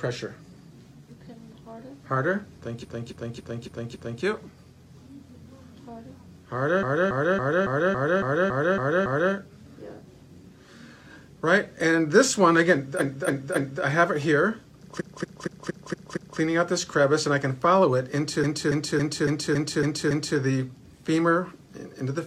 pressure? harder. Harder, thank you. Harder. Harder right? And this one, again, I have it here, cleaning out this crevice, and I can follow it into the femur, into the